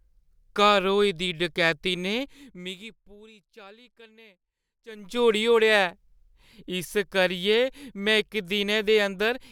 घर होई दी डकैती ने मिगी पूरी चाल्ली कन्नै झंजोड़ी ओड़ेआ ऐ इस करियै में इक दिनै दे अंदर